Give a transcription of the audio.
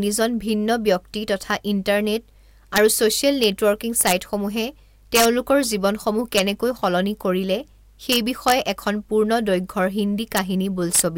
তিনিজন ভিন্ন ব্যক্তি তথা ইণ্টাৰনেট আৰু ছ'চিয়েল নেটৱৰ্কিং চাইটসমূহে তেওঁলোকৰ জীৱনসমূহ কেনেকৈ সলনি কৰিলে সেই বিষয়ে এখন পূৰ্ণদৈৰ্ঘ্যৰ হিন্দী কাহিনী বোলছবি।